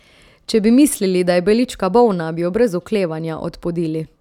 Če bi mislili, da je Belička bolna, bi jo brez oklevanja odpodili.